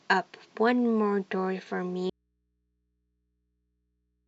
up one more door for me